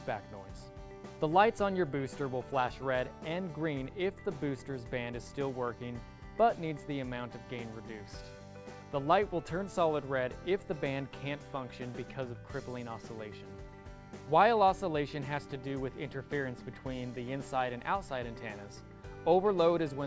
feedback noise. The lights on your booster will flash red and green if the booster's band is still working, but needs the amount of gain reduced. The light will turn solid red if the band can't function because of crippling oscillation. While oscillation has to do with interference between the inside and outside antennas, overload is when